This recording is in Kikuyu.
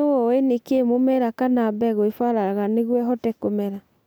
ũĩ nĩkĩĩ mũmera kana mbegũ ĩbaraga nĩguo ũhote kũmera